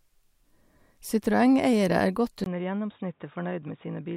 Citroën-eiere er godt under gjennomsnittet fornøyd med sine